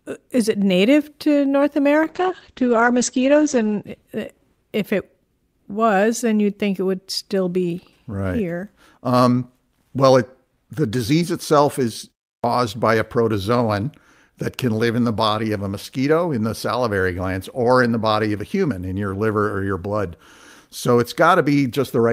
is it native to North America to our mosquitoes? And if it was, then you'd think it would still be right. here. Um, well, it, the disease itself is caused by a protozoan that can live in the body of a mosquito, in the salivary glands, or in the body of a human, in your liver or your blood. So it's got to be just the right